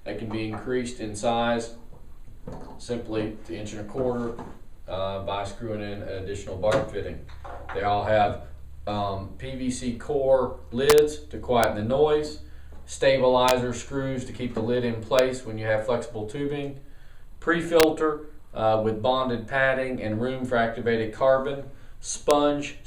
That can be increased in size simply to inch and a quarter uh, by screwing in an additional barb fitting. They all have um, PVC core lids to quieten the noise, stabilizer screws to keep the lid in place when you have flexible tubing, pre-filter uh, with bonded padding and room for activated carbon, sponge